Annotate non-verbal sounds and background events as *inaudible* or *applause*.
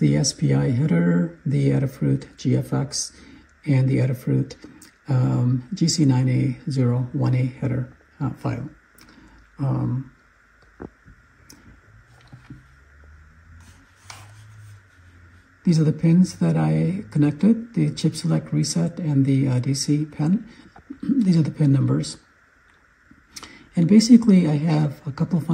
the SPI header, the Adafruit GFX, and the Adafruit um, GC9A01A header uh, file. Um, These are the pins that I connected, the chip select reset and the uh, DC pin. *clears throat* These are the pin numbers. And basically I have a couple